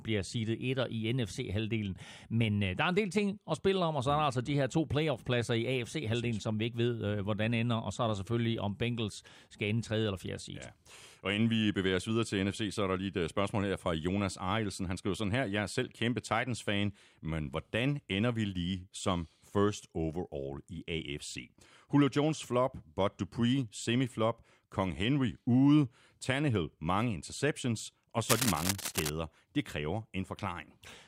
bliver seedet etter i NFC-halvdelen. Men uh, der er en del ting at spille om, og så er der altså de her to playoff-pladser i AFC-halvdelen, som som vi ikke ved, øh, hvordan ender. Og så er der selvfølgelig, om Bengals skal ende tredje eller fjerde seed. Ja. Og inden vi bevæger os videre til NFC, så er der lige et øh, spørgsmål her fra Jonas Arielsen. Han skriver sådan her, jeg er selv kæmpe Titans-fan, men hvordan ender vi lige som first overall i AFC. Julio Jones flop, Bud Dupree semi-flop, Kong Henry ude, Tannehill mange interceptions, og så de mange skader. Det kræver en forklaring.